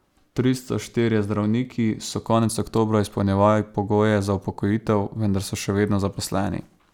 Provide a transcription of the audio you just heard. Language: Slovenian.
Tristo štirje zdravniki so konec oktobra izpolnjevali pogoje za upokojitev, vendar so še vedno zaposleni.